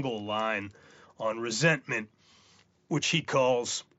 line on resentment, which he calls